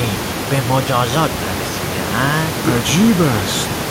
به مجازات نرسیده اند عجیب است